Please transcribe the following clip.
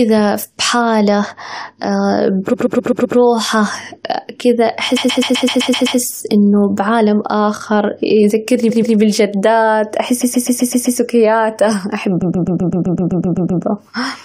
كذا بحاله، بروحه كده، أحس إنه بعالم آخر، يذكرني بالجدات، أحسه كياته، أحبه.